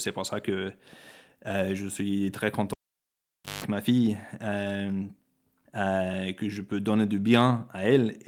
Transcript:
c'est pour ça que euh, je suis très content ma fille, euh, euh, que je peux donner du bien à elle